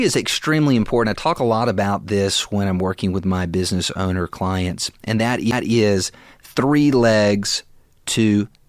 is extremely important. I talk a lot about this when I'm working with my business owner clients, and that is three legs to